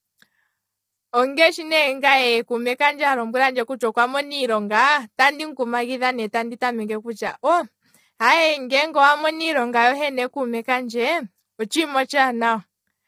ngaashi ngaye nge kuume kandje okwa mona iilonga, otandi tameke tandi mukumagidha tandi kutya oh ngeenge owa mona iilonga kuume kandje, otshiima otshaanawa,